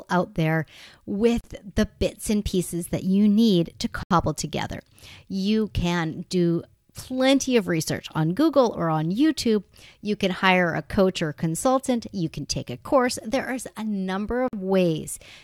out there with the bits and pieces that you need to cobble together. You can do plenty of research on Google or on YouTube. You can hire a coach or a consultant. You can take a course. There is a number of ways